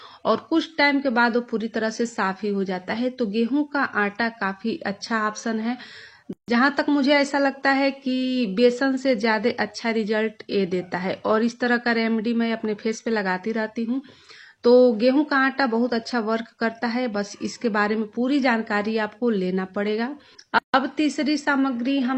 और कुछ टाइम के बाद वो पूरी तरह से साफ ही हो जाता है तो गेहूं का आटा काफ़ी अच्छा ऑप्शन है जहाँ तक मुझे ऐसा लगता है कि बेसन से ज़्यादा अच्छा रिजल्ट ये देता है और इस तरह का रेमेडी मैं अपने फेस पे लगाती रहती हूँ तो गेहूँ का आटा बहुत अच्छा वर्क करता है बस इसके बारे में पूरी जानकारी आपको लेना पड़ेगा अब तीसरी सामग्री हम